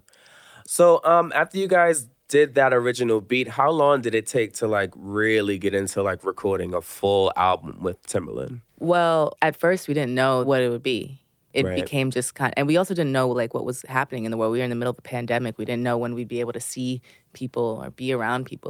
so um after you guys did that original beat how long did it take to like really get into like recording a full album with timbaland well at first we didn't know what it would be it right. became just kind of, and we also didn't know like what was happening in the world we were in the middle of a pandemic we didn't know when we'd be able to see people or be around people